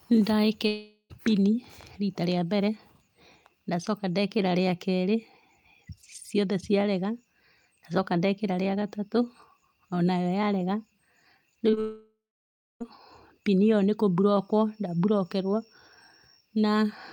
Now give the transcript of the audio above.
Nĩndekĩra pini rita rĩa mbere, ndacoka ndekĩra rĩa kerĩ, ciothe ciarega, ndacoka ndekĩra rĩa gatatu, onayo yarega, rĩu pini ĩyo nĩ kũmburokwo ndamburokerwo na